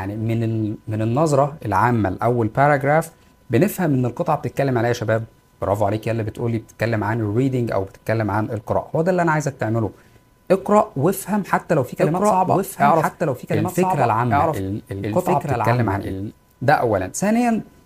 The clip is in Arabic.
من من النظرة العامة لأول paragraph بنفهم من القطعة بتتكلم على شباب برافو عليك اللي بتقولي بتتكلم عن الريدنج او بتتكلم عن القراءة هو اللي انا تعمله اقرا وافهم حتى لو في كلمات صعبه اعرف الفكره العامه القطعه بتتكلم عن ايه ده اولا ثانيا